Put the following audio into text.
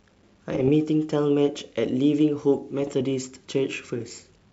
I Am meeting Talmadge At Living Hope Methodist Church First